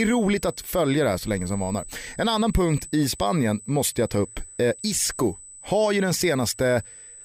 är roligt att följa det här så länge som vanar. En annan punkt i Spanien måste jag ta upp. Eh, Isco har ju den senaste